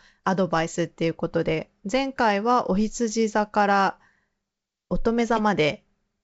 アドバイスっていうことで、前回はお羊座から乙女座まで